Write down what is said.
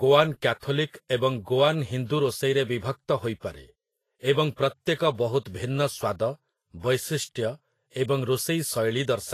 Goan Catholic ଏବଂ ଗୋଆନ୍ ହିନ୍ଦୁ ରୋଷେଇରେ ବିଭକ୍ତ ହୋଇପାରେ ଏବଂ ପ୍ରତ୍ୟେକ ବହୁତ ଭିନ୍ନ ସ୍ୱାଦ, ବୈଶିଷ୍ଟ୍ୟ ଏବଂ ରୋଷେଇ ଶୈଳୀ